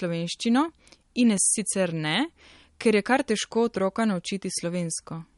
slovenščino, Ines sicer ne, ker je kar težko otroka naučiti slovensko.